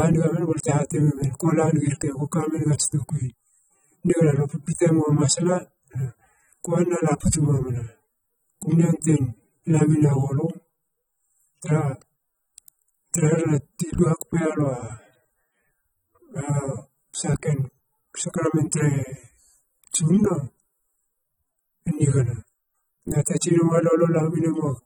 hange memen kola ngi rke ko kamengats tukui. nigna lo pipite mua masla. ku banie na pauts gmamana. Kumne yantuein labin egulu traha tra herena ti lu hakpi ya saha ken sakramen tre tsunno. e nigna. na te tsine malu lue labine mua